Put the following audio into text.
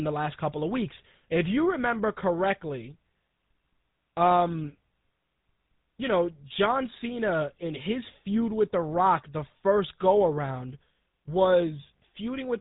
the last couple of weeks. If you remember correctly, um, you know, John Cena in his feud with The Rock, the first go around, was feuding with